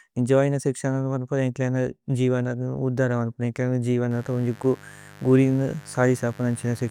നിജവൈന സിക്സനനു പന്പുന്ദു ഏന്ഗ്ലേന ഉദ്ദര മന്പുന്ദു ഏന്ഗ്ലേന ജിവനത ഉന്ദു ഗുരിനു സരി। സപനന്ചേന